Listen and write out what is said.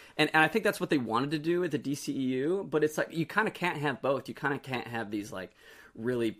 and and I think that's what they wanted to do at the DCEU, but it's like you kind of can't have both. You kind of can't have these like really